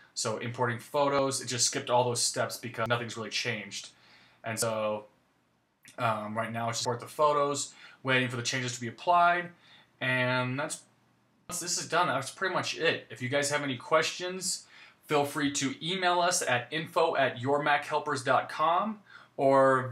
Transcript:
So importing photos, it just skipped all those steps because nothing's really changed. And so um, right now it's just import the photos, waiting for the changes to be applied. And that's once this is done, that's pretty much it. If you guys have any questions, Feel free to email us at info at yourmachelpers.com or